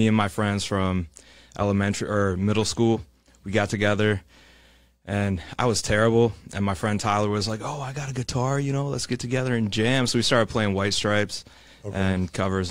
and my friends from elementary or middle school, we got together and I was terrible. And my friend Tyler was like, "Oh, I got a guitar, you know, let's get together and jam." So we started playing White Stripes okay. and covers